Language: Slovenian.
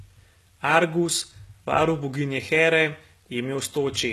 Argus, varuh boginje Here, je imel sto očes.